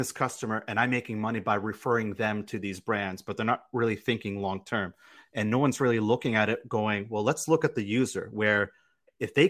this customer and i'm making money by referring them to these brands but they're not really thinking long term and no one's really looking at it going well let's look at the user where if they